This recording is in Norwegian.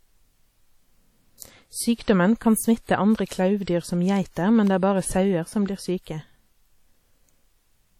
Sykdommen kan smitte andre klauvdyr som geiter, men det er bare sauer som blir syke.